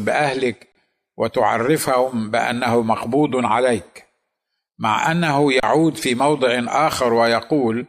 باهلك وتعرفهم بانه مقبوض عليك مع انه يعود في موضع اخر ويقول